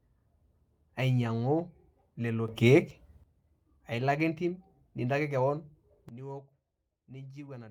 ainyang'u lelo keek, ailo ake entim nintaki kewon niok ninchiu te enaduo